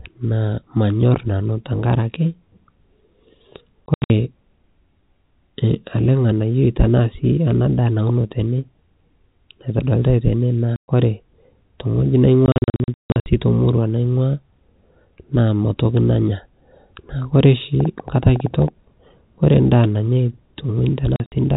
naa manyor nanuu tankarakee kore alee nganayoi tanaa sii ana daa naunoo tenee naitodolitai tene naa kore te nghoji nangua nanuu tanaa sii te murua naingua naa meitoki nanyaa naa kore shi nkata kitok kore ndaa nanyai tanaa sii ndaa